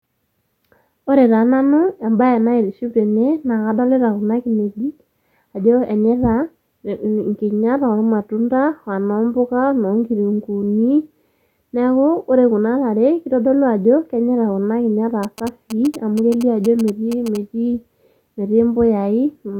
Ore taa nanu embaye naitiship tene naa adolita kuna kinejik ajo enyaita nkinyat ormatunda aa inoompuka, inoonkitunguuni neeku ore kuna tare kitodolu ajo kenyaita kuna kinyat aa safii amu kitodolu ajo metii impuyaai